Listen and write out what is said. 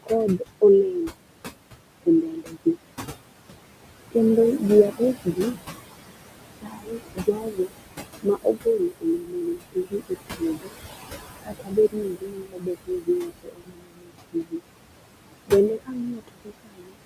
kod olemo e mbelegi. Kendo ji adek gi chal jogo ma ogolo olemo mekgi e puodho kata bed ni ginyalo bet ni giusu olemo mek gi gi. Bende ka ang'iyo toke kanyo,